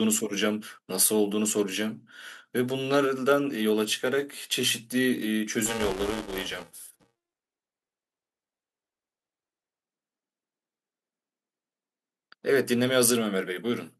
soracağım, nasıl olduğunu soracağım ve bunlardan e, yola çıkarak çeşitli e, çözüm yolları uygulayacağım. Evet, dinlemeye hazırım Ömer Bey, buyurun.